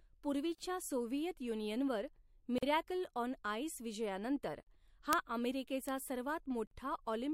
पूर्वीच्या सोव्हिएत युनियनवर 'miracle on ice' विजयानंतर हा अमेरिकेचा सर्वात मोठा